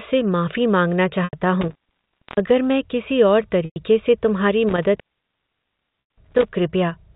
से माफी मांगना चाहता अगर मैं किसी और तरीके से तुम्हारी कृपया